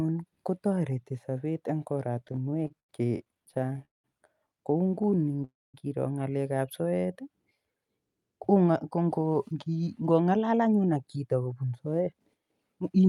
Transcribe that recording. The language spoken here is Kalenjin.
kotareti sapet eng' oratunwek che chang' kou nguni ngiro ng'alek ap soet i, ko ngong'alal anyun ak chito kopun soet